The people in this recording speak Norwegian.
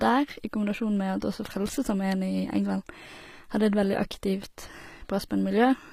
der, i kombinasjon med at også Frelsesarmeen i England hadde et veldig aktivt brassband-miljø,